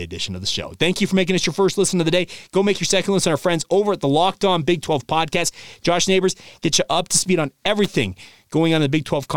edition of the show. Thank you for making us your first listen of the day. Go make your second listen, our friends over at the Locked On Big 12 podcast. Josh Neighbors, get you up to speed on everything going on in the Big 12